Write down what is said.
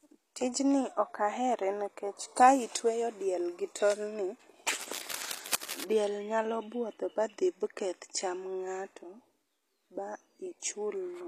Tijni ok ahere nikech ka itweyo diel gi tol ni, diel nyalo buoth ba dhi maketh chamb ng'ato ba ichul